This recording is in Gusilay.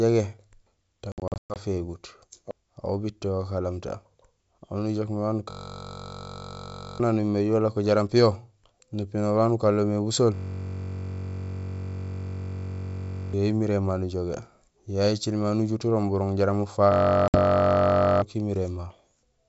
wajagé tang waaf wafégut. Aw ubiit to gakalamuta, aw nujook waan ukaan funak nuñumé joow ulako jaraam piyo, nupinoor waan ukanlomé busool, émiréma nujogé. Yayé écilmé aan ujut urooŋ burooŋ jaraam ufaak urok émiréma.